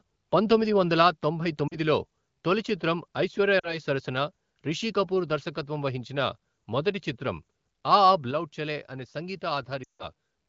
పంతొమ్మిది వందల తొంభై తొమ్మిదిలో తొలిచిత్రం ఐశ్వర్య సరసన రిషి కపూర్ దర్శకత్వం వహించిన మొదటి చిత్రం ఆ అబ్ లౌట్ చలే అనే సంగీత ఆధారిత